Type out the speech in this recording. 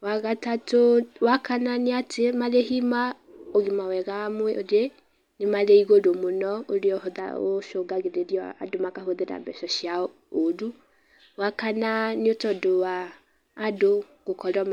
wa gatatũ, wa kana nĩ atĩ marĩhi ma ũgima mwega wa mwĩrĩ, nĩ marĩ igũrũ mũno ũrĩa ũcũngagĩrĩria andũ makahũthĩra mbeca ciao ũru, wa kana nĩ tondũ wa andũ gũkorwo